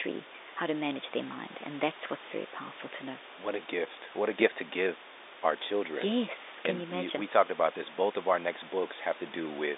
three how to manage their mind. And that's what's very powerful to know. What a gift. What a gift to give our children. Yes. Can and you imagine? We talked about this. Both of our next books have to do with